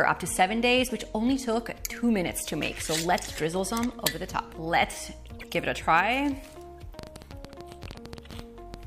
up to seven days, which only took two minutes to make. So let's drizzle some over the top. Let's give it a try.